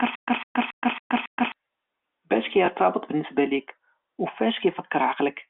باش كيرتبط بالنسبة ليك وفاش كيفكرعقلك؟